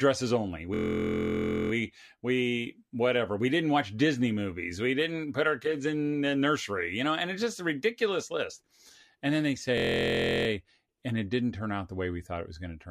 dresses only we we whatever we didn't watch disney movies we didn't put our kids in the nursery you know and it's just a ridiculous list and then they say and it didn't turn out the way we thought it was going to